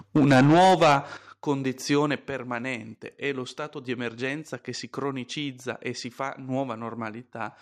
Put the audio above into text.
una nuova condizione permanente, è lo stato di emergenza che si cronicizza e si fa nuova normalità,